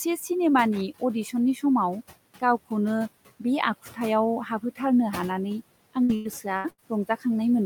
सिनेमानि अडिसननि समाव गावखौनो बे आखुथायाव हाबहोथारनो हानानै आंनि गोसोआ रंजाखांनाय